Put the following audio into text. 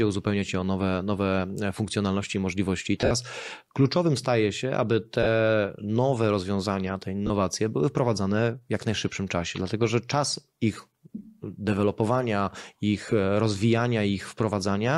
uzupełniać je o nowe, nowe e, funkcjonalności i możliwości. I teraz kluczowym staje się, aby te nowe rozwiązania, te innowacje były wprowadzane w jak najszybszym czasie, dlatego że czas ich dewelopowania, ich e, rozwijania, ich wprowadzania